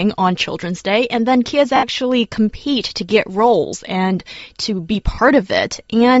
on Children's Day, and then kids actually compete to get roles and to be part of it, and